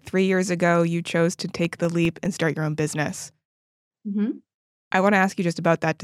three years ago, you chose to take the leap and start your own business. Mm-hmm. I want to ask you just about that